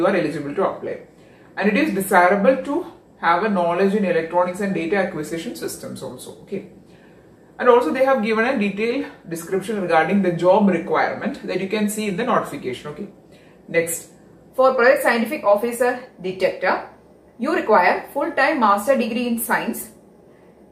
you are eligible to apply and it is desirable to have a knowledge in electronics and data acquisition systems also. Okay. And also they have given a detailed description regarding the job requirement that you can see in the notification. Okay. Next, for project scientific officer detector, you require full-time master degree in science